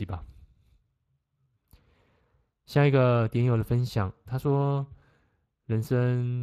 吧。下一个点友的分享，他说：“人生